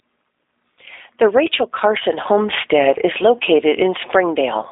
The Rachel Carson Homestead is located in Springdale.